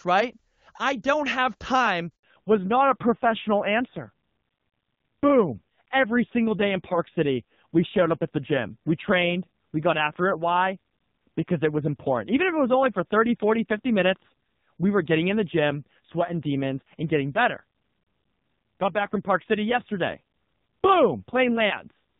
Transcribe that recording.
right? I don't have time was not a professional answer. Boom. Every single day in Park City, we showed up at the gym. We trained, we got after it. Why? Because it was important. Even if it was only for 30, 40, 50 minutes, we were getting in the gym, sweating demons, and getting better. Got back from Park City yesterday. Boom, plane lands.